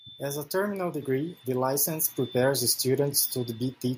As a terminal degree, the license prepares students to be